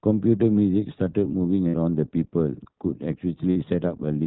computer music started moving around the people could set up